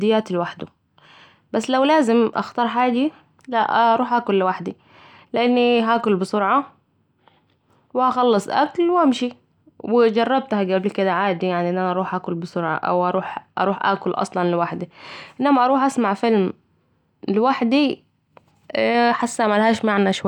دياتي لوحده، بس لو لازم اختار حاجه لأ اروح أكل لوحدي لأني هاكل بسرعه وهخلص اكل و امشي و جربتها قبل كده عادي أن أروح أكل بسرعه او اروح أصلا أكل لوحدي ، إنما أروح أسمع فيلم لوحدي اأااااا حاسه ملهاش معني